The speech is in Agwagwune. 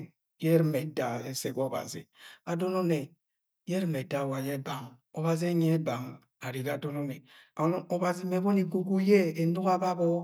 yẹ ẹr̵ima ẹta ẹsẹ ga Ọbazi. Adọn ọnnẹ yẹ ẹr̵ima wa bang. Ọbazi ẹnyi e̱ bang arre ga adọn ọnnẹ. Ọbazi mẹ ẹbọni egogoi yẹ ẹnuga babọ